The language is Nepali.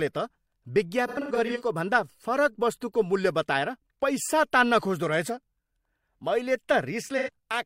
त विज्ञापन गरिएको भन्दा फरक वस्तुको मूल्य बताएर पैसा तान्न खोज्दो रहेछ। मैले त रिसले